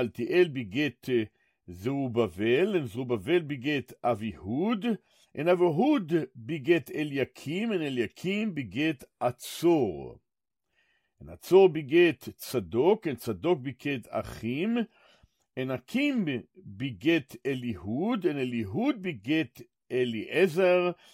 Shaltiel beget uh, Zerubbabel, and Zerubbabel beget Avihud, and Avihud beget Eliakim, and Eliakim beget Atzor. And Atzor beget Tzadok, and Tzadok beget Achim, and Achim beget Elihud, and Elihud beget Eliezer,